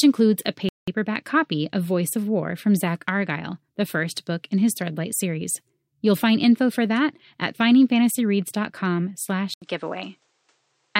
includes a paperback copy of Voice of War from Zack Argyle, the first book in his Threadlight series. You'll find info for that at findingfantasyreads.com slash giveaway. And